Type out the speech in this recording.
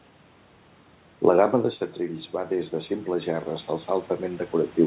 La gamma de setrills va des de simples gerres als altament decoratius